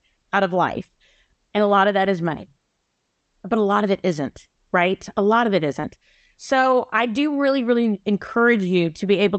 out of life. And a lot of that is money, but a lot of it isn't, right? A lot of it isn't. So I do really, really encourage you to be able